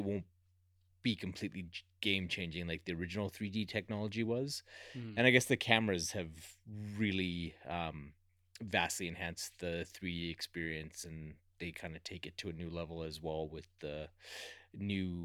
won't be completely game changing like the original 3d technology was mm. and i guess the cameras have really um, vastly enhanced the 3d experience and they kind of take it to a new level as well with the new